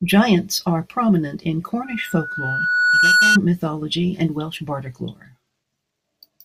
Giants are prominent in Cornish folklore, Breton mythology and Welsh Bardic lore.